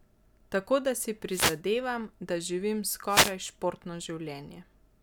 Tako da si prizadevam, da živim skoraj športno življenje.